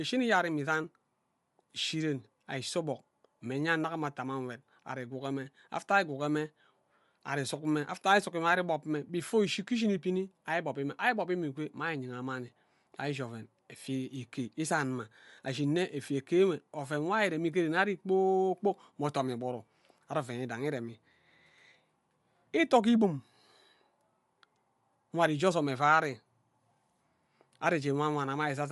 mechine iyad mme isan ishi ran ari gba obok mme eya nno gima ata mma nkwed ari ikwege mme after ari ikwegor mme ari iduk mme after isuk mme ari ikpob ime ishi ke ishini ibini ari gbob mme ari gbob mme ari nyinga mmi ari ishi oven isan mma efia eke ari shine nne eke ewe oven ari irem ke ren enwe mme odom igburu ari oven idungi iremi ito ke ibum nkwa ari je ozom evai ari je wawana mme ari